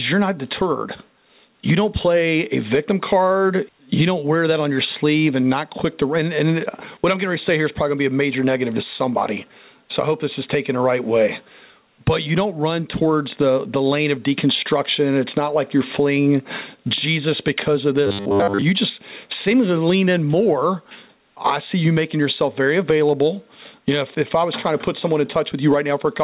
is you're not deterred. You don't play a victim card. You don't wear that on your sleeve and not quick to. And, and what I'm going to say here is probably going to be a major negative to somebody. So I hope this is taken the right way but you don't run towards the the lane of deconstruction. It's not like you're fleeing Jesus because of this or whatever. You just seemingly lean in more. I see you making yourself very available. You know, if, if I was trying to put someone in touch with you right now for a cup